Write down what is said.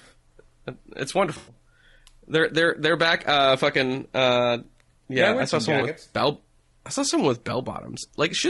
It's wonderful. They're they're they're back. Uh, fucking. Uh, yeah, yeah I, I, saw someone jackets. with bell. I saw someone with bell bottoms. Like shit's